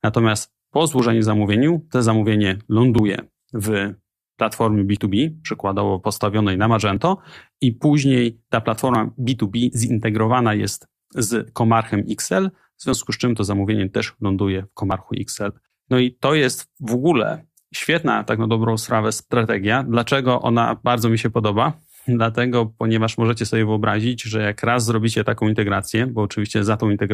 natomiast po złożeniu zamówieniu, to zamówienie ląduje w platformie B2B, przykładowo postawionej na Magento, i później ta platforma B2B zintegrowana jest z komarchem XL, w związku z czym to zamówienie też ląduje w komarchu XL. No i to jest w ogóle świetna, tak na dobrą sprawę, strategia. Dlaczego ona bardzo mi się podoba? Dlatego, ponieważ możecie sobie wyobrazić, że jak raz zrobicie taką integrację, bo oczywiście za tą